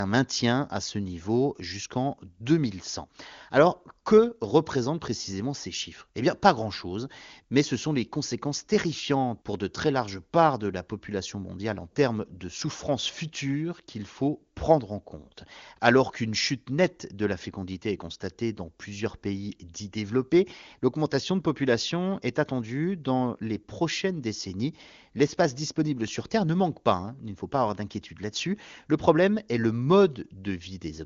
un maintien à ce niveau jusqu'en 2100. Alors, que représentent précisément ces chiffres Eh bien, pas grand-chose, mais ce sont les conséquences terrifiantes pour de très larges parts de la population mondiale en termes de souffrances futures qu'il faut prendre en compte. Alors qu'une chute nette de la fécondité est constatée dans plusieurs pays dits développés, l'augmentation de population est attendue dans les prochaines décennies. L'espace disponible sur Terre ne manque pas, hein. il ne faut pas avoir d'inquiétude là-dessus. Le problème est le mode de vie des